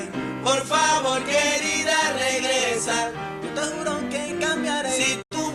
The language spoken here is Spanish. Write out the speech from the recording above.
Por favor, querida, regresa. te juro que cambiaré. Si